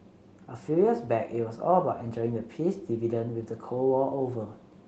a few years back it was all about enjoying the peace dividend with the Cold War over